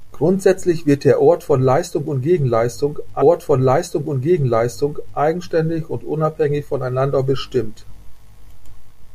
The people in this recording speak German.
Grundsätzlich wird der Ort von Leistung und Gegenleistung eigenständig und unabhängig voneinander bestimmt.